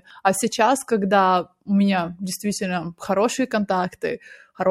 А сейчас, когда у меня действительно хорошие контакты,